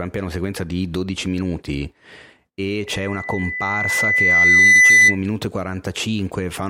un piano sequenza di 12 minuti e c'è una comparsa che all'undicesimo minuto e 45 fa